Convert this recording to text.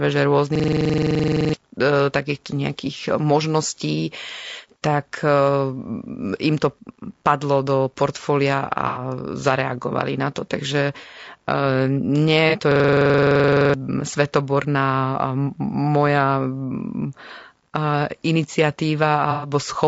že rôznych eh, takých nejakých možností tak eh, im to padlo do portfólia a zareagovali na to. Takže eh, nie to svetoborná eh, moja iniciatíva